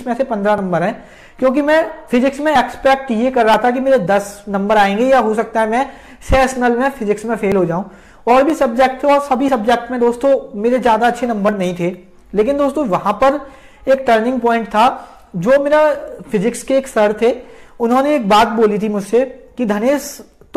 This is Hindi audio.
में से पंद्रह नंबर हैं क्योंकि मैं फिजिक्स में एक्सपेक्ट ये कर रहा था कि मेरे दस नंबर आएंगे या हो सकता है मैं सेशनल में फिजिक्स में फेल हो जाऊं और भी सब्जेक्ट थे और सभी सब्जेक्ट में दोस्तों मेरे ज़्यादा अच्छे नंबर नहीं थे लेकिन दोस्तों वहाँ पर एक टर्निंग पॉइंट था जो मेरा फिजिक्स के एक सर थे उन्होंने एक बात बोली थी मुझसे कि धनेश